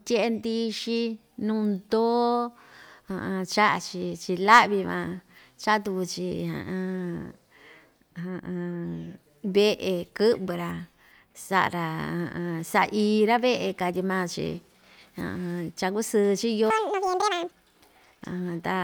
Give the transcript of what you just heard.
tyeꞌe ndixi nuu ndoo chaꞌa‑chi chii laꞌvi van chaꞌa tuku‑chi veꞌe kɨꞌvɨ‑ra saꞌa‑ra saii‑ra veꞌe katyi maa‑chi cha kusɨɨ‑chi yoo noviempre van ta.